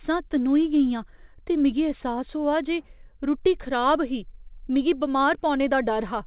नसां तनोई गेइयां ते मिगी ऐह्सास होआ जे रुट्टी खराब ही। मिगी बमार पौने दा डर हा।